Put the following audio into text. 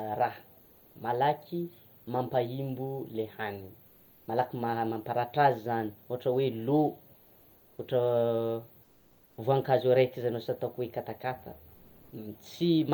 raha, malaky mampahimbo ilay hanina, malaky mamparatra azy zany; ohatra hoe lô, ohatra voankazo araiky zany asa ataoko hoe katakata tsy